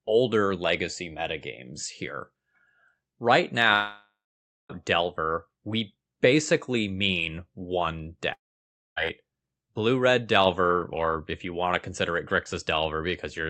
older legacy metagames here. Right now, about Delver, we basically mean one deck, right? Blue Red Delver, or if you want to consider it Grixis Delver because you're